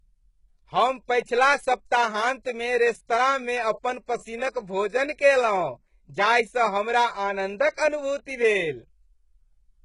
हम पछिला सप्ताहान्तमे रेस्तराँमे अपन पसिन्नक भोजन कएलहुँ जाहिसँ हमरा आनन्दक अनुभूति भेल।